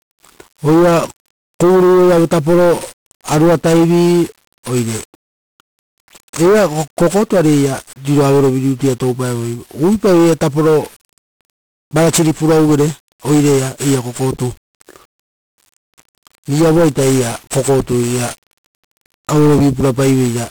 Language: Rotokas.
ora oira kuvurivere auetapo aruataivi, oire eira kokotu ari eira riro auerovirutuia toupaevoi, uvuipa oiraia taporo ruvaru purauvere, iera kokotu. Iria-vuaitaeira kokotu iriaia auerovi purapai veira